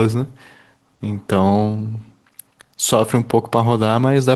né? Então. Sofre um pouco pra rodar, mas dá